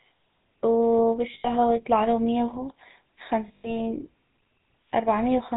وبالشهر يطلعلو مية وخمسين اربعمية